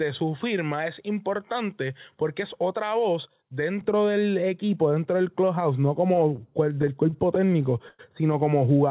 su firma es importante porque es otra voz dentro del equipo, dentro del clubhouse, no como del cuerpo técnico, sino como jugador